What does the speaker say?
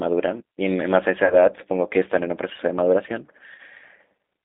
maduran y en- más a esa edad supongo que están en un proceso de maduración.